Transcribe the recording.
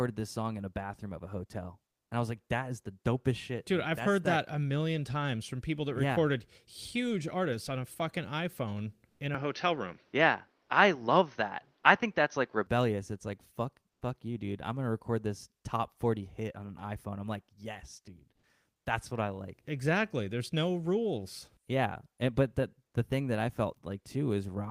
this song in a bathroom of a hotel." And I was like, that is the dopest shit. Dude, I've heard that, that, a million times from people that yeah. recorded huge artists on a fucking iPhone in a hotel room. Yeah. I love that. I think that's like rebellious. It's like fuck fuck you, dude. I'm going to record this top 40 hit on an iPhone. I'm like, "Yes, dude." That's what I like. Exactly. There's no rules. Yeah, and, but the the thing that I felt like too is rock